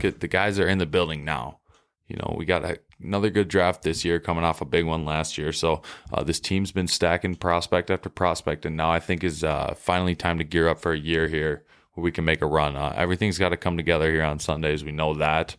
at the guys that are in the building now. You know, we got a, another good draft this year, coming off a big one last year. So uh, this team's been stacking prospect after prospect, and now I think is uh, finally time to gear up for a year here where we can make a run. Uh, everything's got to come together here on Sundays. We know that,